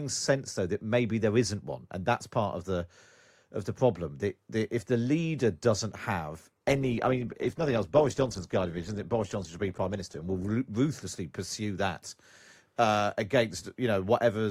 sense, though, that maybe there isn't one, and that's part of the of the problem. The, the, if the leader doesn't have any, I mean, if nothing else, Boris Johnson's guiding vision that Boris Johnson should be prime minister, and will ruthlessly pursue that uh, against you know whatever's